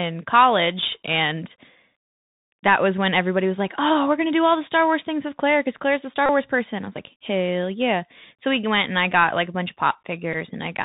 in college and that was when everybody was like, "Oh, we're gonna do all the Star Wars things with Claire because Claire's the Star Wars person." I was like, "Hell yeah!" So we went and I got like a bunch of pop figures and I